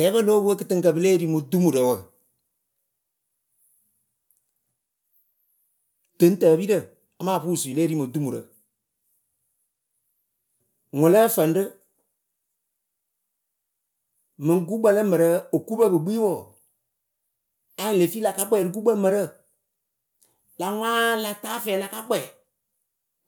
Akɛɛpǝ lo opwe kɨtɨŋkǝ pɨ lée ri mɨ dumurǝ wǝ. Dɨŋtepirǝ amaa pusuyǝ lée ri mɨ dumurǝ. ŋwɨ lǝ́ǝ fǝŋ ɖɨ. Mɨŋ gukpǝ lǝ mǝrǝ okupǝ pɨ kpi wɔɔ anyɩŋ le fi lakakpɛ rɨ gukpǝ mǝrǝ la ŋwa la ta fɛɛ laka kpɛ